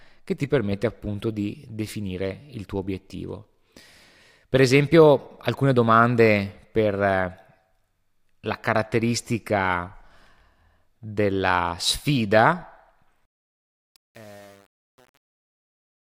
che ti permette appunto di definire il tuo obiettivo. Per esempio, alcune domande per eh, la caratteristica della sfida eh, sono, per esempio,